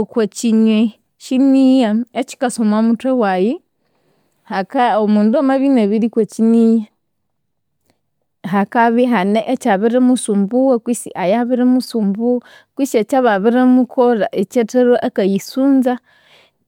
okwakyinywe kyinigha, ekyikasa omwamuthwe wayi, haka omundu amabya inabirikwa ekyinigha, hakabya ihane ekyabirimusumbugha kwisi eyabirimusumbugha kwisi ekyababirimukolha ekyathalhwe akayisunza,